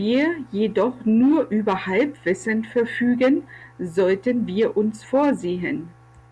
wir jedoch nur über Halbwissen verfügen, sollten wir uns vorsehen.